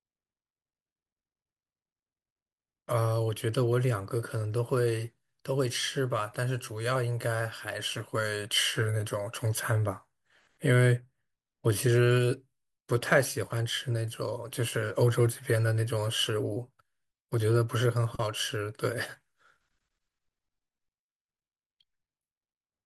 啊、我觉得我两个可能都会都会吃吧，但是主要应该还是会吃那种中餐吧，因为我其实不太喜欢吃那种就是欧洲这边的那种食物，我觉得不是很好吃。对，